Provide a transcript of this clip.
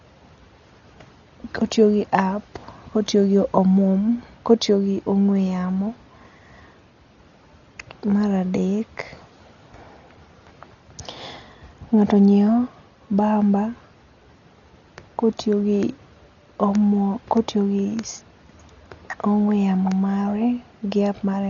kotiyo gi app, kotiyo gi ong'we yamo. Mar adek, ng'ato nyiewo bamba kotiyo gi ong'we yamo mare gi app mar